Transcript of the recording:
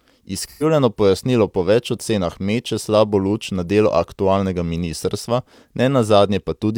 Izkrivljeno pojasnilo po več ocenah meče slabo luč na delo aktualnega ministrstva, ne nazadnje pa tudi